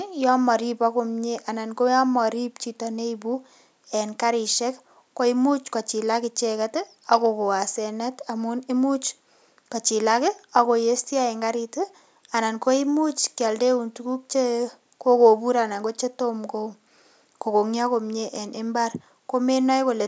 yon moribok komie anan ko yon morib chito neibu en karishek koimuch kochilak icheget ak kogon hasenet amun imuch kochilak ak koyesho en karit anan koimuch kealdeun tuguk che kogobur anan ko che tom ko kong'yo komie en mbar komenoe kole